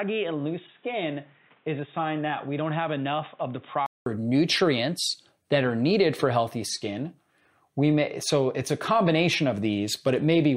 and loose skin is a sign that we don't have enough of the proper nutrients that are needed for healthy skin. We may, so it's a combination of these, but it may be